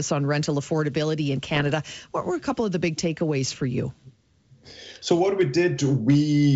on rental affordability in Canada. What were a couple of the big takeaways for you? So, what we did, we